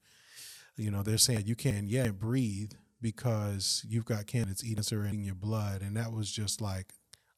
You know, they're saying, "Yeah, you can't breathe because you've got cancer and it's eating your blood," and that was just like